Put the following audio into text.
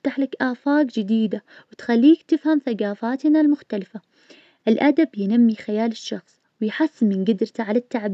لك آفاق جديدة, وتخليك تفهم ثقافاتنا المختلفة, الأدب ينمي خيال الشخص, ويحسن من قدرته على التعبير